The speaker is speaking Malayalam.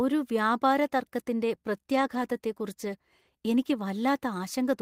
ഒരു വ്യാപാരതർക്കത്തിന്‍റെ പ്രത്യാഘാതത്തെക്കുറിച്ച് എനിക്ക് വല്ലാത്ത ആശങ്ക